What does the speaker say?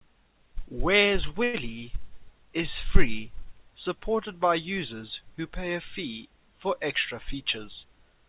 "Where's Willy" is free, supported by users who pay a fee for extra features.